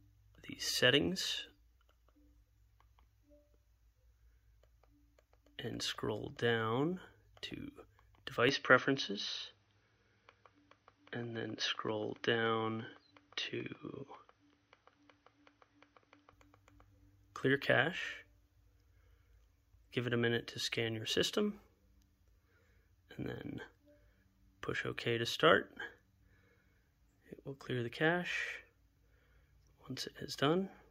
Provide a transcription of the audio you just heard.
the settings and scroll down to device preferences and then scroll down to clear cache, give it a minute to scan your system, and then push OK to start. It will clear the cache. Once it is done,